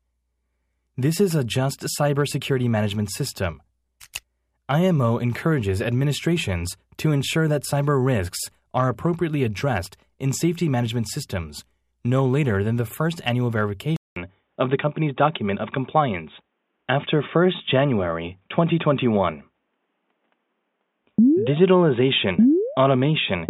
This is a just cybersecurity management system. IMO encourages administrations to ensure that cyber risks are appropriately addressed in safety management systems no later than the first annual verification of the company's document of compliance after 1st January 2021. Digitalization, automation,